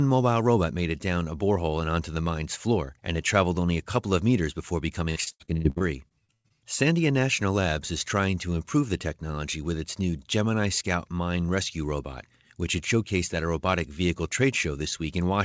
mobile robot made it down a borehole and onto the mine's floor, and it traveled only a couple of meters before becoming stuck in debris. Sandia National Labs is trying to improve the technology with its new Gemini Scout mine rescue robot, which it showcased at a robotic vehicle trade show this week in